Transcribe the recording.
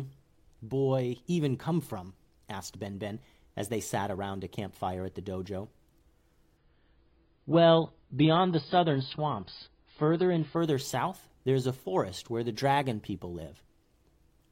boy even come from? asked Ben Ben as they sat around a campfire at the dojo. Well, beyond the southern swamps, further and further south, there's a forest where the dragon people live.